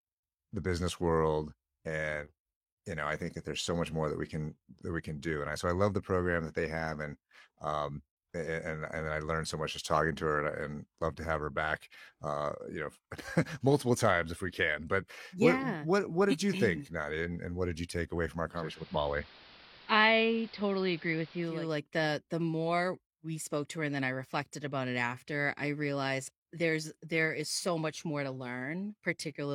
the business world. And, you know, I think that there's so much more that we can, that we can do. And I, so I love the program that they have and, um, and and I learned so much just talking to her, and, and love to have her back. Uh, you know, multiple times if we can. But yeah. what, what what did you think, Nadia, and, and what did you take away from our conversation with Molly? I totally agree with you. Like the the more we spoke to her and then I reflected about it after, I realized there's there is so much more to learn, particularly